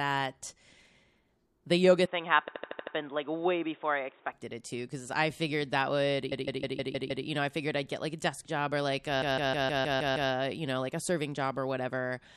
that the yoga thing happened like way before I expected it to because I figured that would, you know, I figured I'd get like a desk job or like a, you know, like a serving job or whatever.